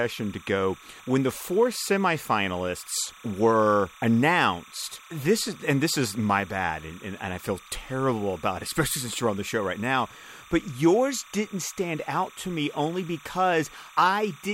to go when the four semifinalists were announced. This is and this is my bad, and, and, and I feel terrible about, it, especially since you're on the show right now. But yours didn't stand stand out to me only because I